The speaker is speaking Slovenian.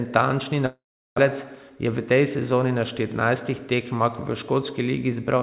Reprezentančni napadalec je v tej sezoni na štirinajstih tekmah v škotski ligi zbral